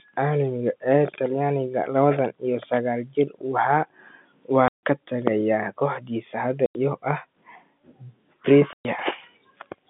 caalamiga ee Talyaaniga, lawatan iyo saqal jir, waa ka tagaya kooxdiisa hadda oo ah Brescia.